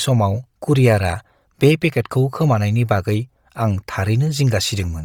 समाव कुरियारआ बे पेकेटखौ खोमानायनि बागै आं थारैनो जिंगा सिदोंमोन।